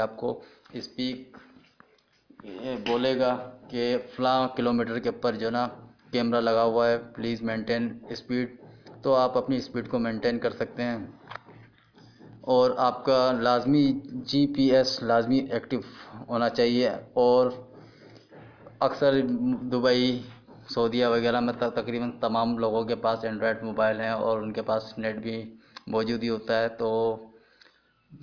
आपको स्पीक बोलेगा कि फला किलोमीटर के ऊपर जो ना कैमरा लगा हुआ है प्लीज़ मेंटेन स्पीड तो आप अपनी स्पीड को मेंटेन कर सकते हैं और आपका लाजमी जी लाजमी एक्टिव होना चाहिए और अक्सर दुबई सऊदीया वगैरह में तकरीबन तमाम लोगों के पास एंड्रॉयड मोबाइल हैं और उनके पास नेट भी मौजूद ही होता है तो